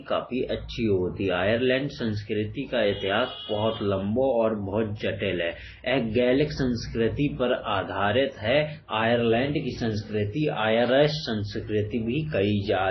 काफी अच्छी होत ही। आयरलैंड संस्कृति का इतिहास बहुत लंबो और बहुत जटिल है यह गैलिक संस्कृति पर आधारित है। आयरलैंड की संस्कृति आयरिश संस्कृति भी कही जात